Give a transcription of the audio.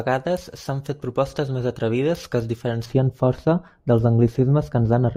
vegades, s'han fet propostes més atrevides que es diferencien força dels anglicismes que ens han